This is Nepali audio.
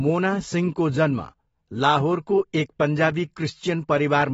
मोना सिंहको जन्म लाहोरको एक पन्जाबी क्रिस्चियन परिवारमा